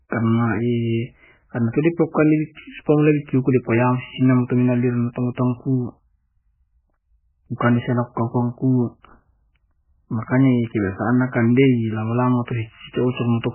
karna karna to dia pakuale biccu sipamula biccu ku beppa siamanu na elli na tomatuangku. ku kande silong kawang kawangku makanya kebiasaan ma kandei, lama lama to si cocok ma tu